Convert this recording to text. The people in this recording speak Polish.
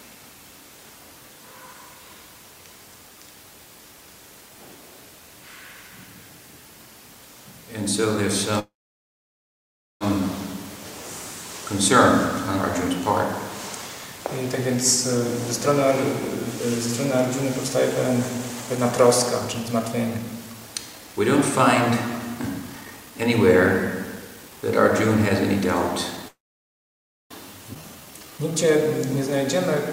so there's some concern on Arjuna's part. I tak więc e, ze strony, e, ze strony Arjuna powstaje pewien, pewna troska, czy zmartwienie. We don't find anywhere that Arjuna has any doubt Nigdzie nie znajdziemy